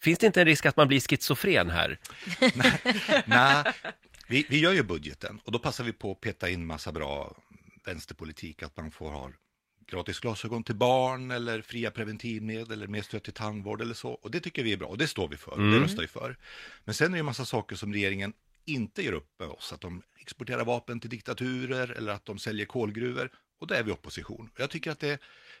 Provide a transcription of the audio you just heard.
Finns det inte en risk att man blir schizofren här? Nej, vi, vi, gör ju budgeten och då passar vi på att peta in massa bra vänsterpolitik, att man får ha gratis glasögon till barn eller fria preventivmedel eller mer stöd till tandvård eller så. Och det tycker vi är bra och det står vi för och det mm. röstar vi för. Men sen är det ju massa saker som regeringen inte gör upp med oss, att de exporterar vapen till diktaturer eller att de säljer kolgruvor. Och då är vi opposition. Jag tycker att det,